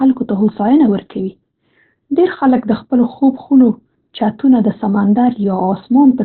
خلکو ته هوساینه ورکوي. ډېر خلک د خپلو خوب خونو چتونه د سمندر یا آسمان په